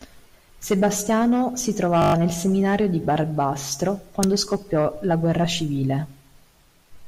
Sebastiano si trovava nel seminario di Barbastro quando scoppiò la guerra civile.